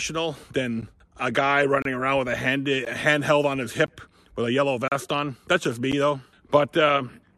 professional than a guy running around with a hand handheld on his hip with a yellow vest on. That's just me though. But uh,